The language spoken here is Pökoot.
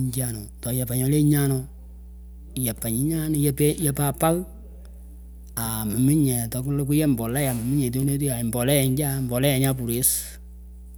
nyinchah noh toh yapah nyoleh nyinyahnoh iyapah nyinyan iyeeh yapah pagh aah meminyeh tohklukuhyeh mbolea meminyeh tyonah tyoay mbolea njah mbolea nyan puress